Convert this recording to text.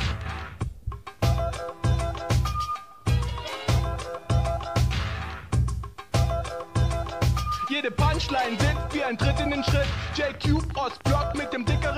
Jede Punchline sitzt wie ein Tritt in den Schritt. JQ cube aus Block mit dem dickeren